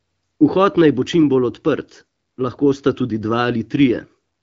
Vhod naj bo čim bolj odprt, lahko sta tudi dva ali trije.